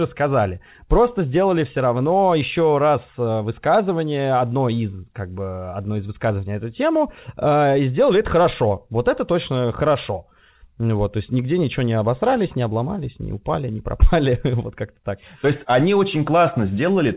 рассказали. Просто сделали все равно еще раз э, высказывание, одно из, как бы, одно из высказываний на эту тему, э, и сделали это хорошо. Вот это точно хорошо. Вот, то есть нигде ничего не обосрались, не обломались, не упали, не пропали, вот как-то так. То есть они очень классно сделали,